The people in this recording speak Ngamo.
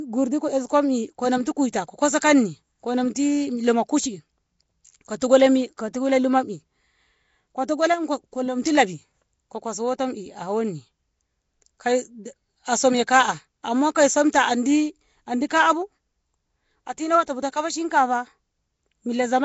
Gurdi ko eskoyyemmi ko namtu kuita ko kosa kanni ko namti luma kushi ko tugle mi ko tugle luma'i ko tuglanko ko namtu labi ko kas woto' wommi a hawonni asom'ye ka'a Amma kamsoi ta Andi Andi ka'a bu atina wotobu ta kaba shinkafa Milla zaman